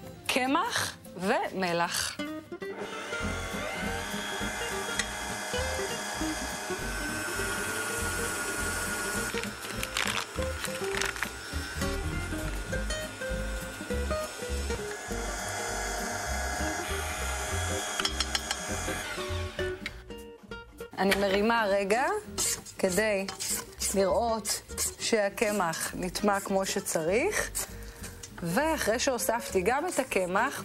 קמח ומלח. אני מרימה רגע כדי לראות שהקמח נטמע כמו שצריך, ואחרי שהוספתי גם את הקמח